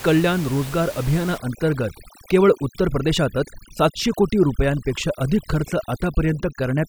कळ्याण रोजगार अभियाना अंतर्गत केवळ उत्तर प्रदेशातच सातशे कोटी रुपयांपेक्षा अधिक खर्च आतापर्यंत करण्यात